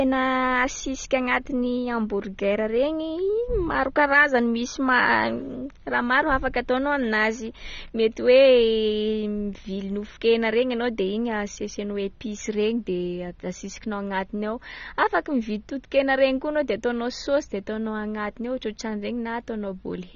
asisiky agnatin’ny hamburger regny, maro karazany. Misy ma- raha maro afaka ataonao aminazy. Mety hoe mivily nofon-kena regny anao de igny asiasianao episy regny, de a- asisikinao agnatiny ao. Afaky mividy totonkena regny koa anao de ataonao saosy de ataonao agnatiny ao, ohatrohatran’regny na ataonao baolihena